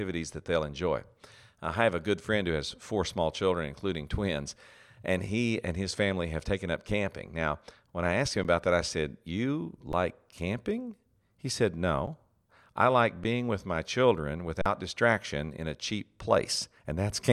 activities that they'll enjoy. I have a good friend who has four small children, including twins, and he and his family have taken up camping. Now, when I asked him about that, I said, You like camping? He said, No. I like being with my children without distraction in a cheap place, and that's